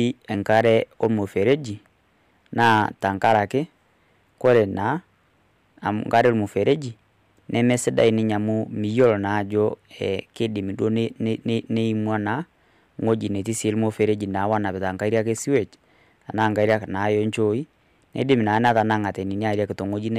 enkare ormusereji na tangaraki ore na enkare ormusereji nemesidai amu miyiolo ajo kidim niimua na ewoii natii ormusereji onapatita enkare osiwej oonchoi nidimbna netanangate nona ariak tewueji